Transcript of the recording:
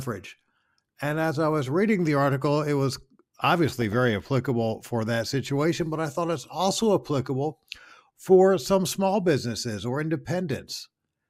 leverage. And as I was reading the article, it was obviously very applicable for that situation, but I thought it's also applicable for some small businesses or independents